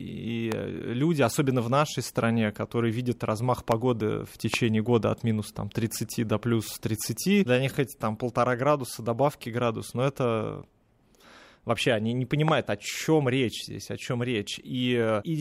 и э, люди, особенно в нашей стране, которые видят размах погоды в течение года от минус там, 30 до плюс 30, для них эти там полтора градуса добавки градус, но это вообще они не понимают, о чем речь здесь, о чем речь. И э, идея